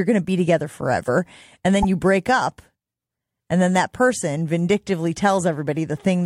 you're going to be together forever. And then you break up. And then that person vindictively tells everybody the thing